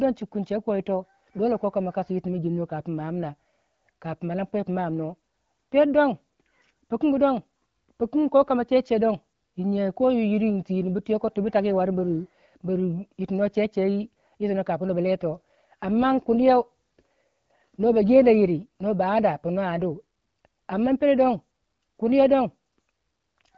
don cikakin cheguko yito dolle koku ma kasi yir tikin gi tu ma gemunuwei kapin ma lam pwe yopima amnuwo perdon pigangu don pigangu don koku ma chechedon yi gyiyau ko yi yir buri tubu tagi war buri yir yu no chechei yitono kapin no ba le tu kuniyau noba geno yiri ba adda pino andu amma pero don kuniyau don